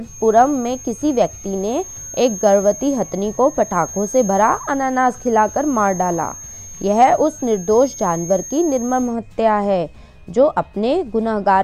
मलपुरम में किसी व्यक्ति ने एक गर्भवती हथनी को पटाखों से भरा अनानास खिलाकर मार डाला यह उस निर्दोष जानवर की निर्मम हत्या है जो अपने गुनाहगार